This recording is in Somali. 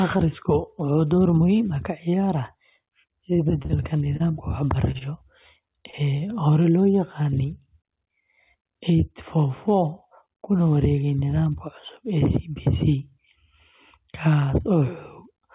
Akhrisku wuxuu door muhiim ah ka ciyaarayaa isbeddelka nidaamka waxbarasho ee hore loo yaqaanay eight four four kuna wareegay nidaamka cusub ee CBC kaas oo